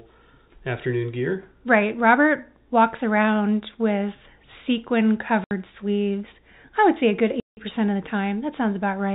afternoon gear. Right. Robert walks around with sequin covered sleeves. I would say a good 80% of the time. That sounds about